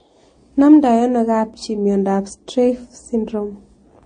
Namdooi ano kapchii miondop Streiff syndrome